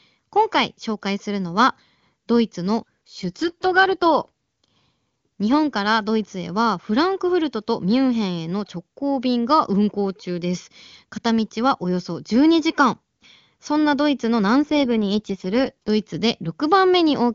今回紹介するのはドイツのシュツットガルト日本からドイツへはフランクフルトとミュンヘンへの直行便が運行中です片道はおよそ12時間そんなドイツの南西部に位置するドイツで6番目に大